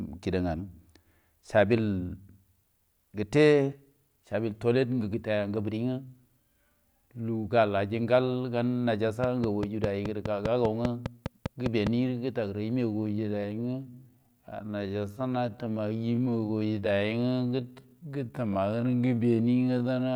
ki da ne nu sabal gutia sabiltolit nge gutaiya nge budi nge gal gan nigasta gaguai ri dai yei garu nge gibiniri iwigai ro dai ayai nge nugesta natu magai gutumagan nge gibini dan